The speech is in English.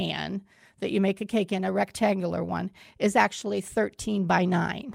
pan that you make a cake in, a rectangular one, is actually 13 by 9.